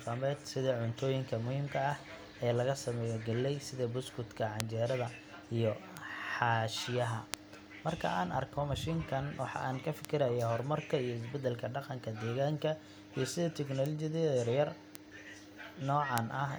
daqamed sidha cuntada muhimka ah ee lagasameyo galey sidhi buskudka, canjerada iyo xashiyaha, marka an arko mashinkan waxan kafikirayah waa hormarka iyo isbedelka daqanka deganka iyo sidha teknologiada yaryar nocan ah,